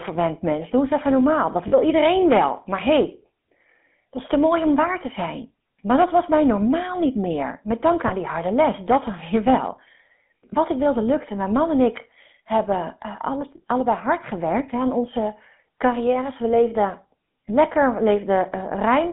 verwend mens. Doe eens even normaal. Dat wil iedereen wel. Maar hé, hey, dat is te mooi om waar te zijn. Maar dat was mij normaal niet meer. Met dank aan die harde les. Dat dan weer wel. Wat ik wilde lukte. Mijn man en ik hebben eh, alle, allebei hard gewerkt aan onze carrières. We leefden lekker, we leefden eh, ruim.